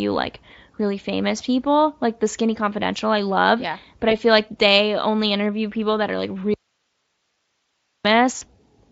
like really famous people, like the Skinny Confidential I love. Yeah. But feel like they only interview people that are like really famous.